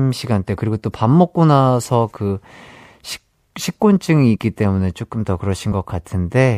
시간대, 그리고 또 밥 먹고 나서 그 식곤증이 있기 때문에 조금 더 그러신 것 같은데,